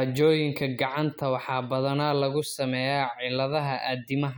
Raajooyinka gacanta waxaa badanaa lagu sameeyaa cilladaha addimada